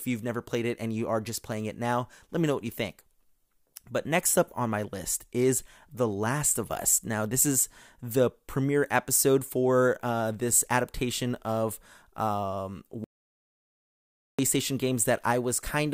you've never played it and you are just playing it now, let me know what you think. But next up on my list is The Last of Us. Now, this is the premiere episode for uh, this adaptation of um, one PlayStation games that I was kind